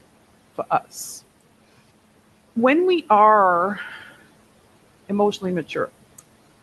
for us. When we are emotionally mature,